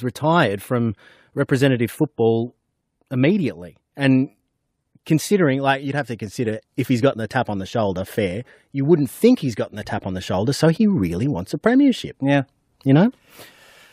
retired from representative football immediately. And considering, like, you'd have to consider if he's gotten the tap on the shoulder, fair. You wouldn't think he's gotten the tap on the shoulder, so he really wants a premiership. Yeah. You know?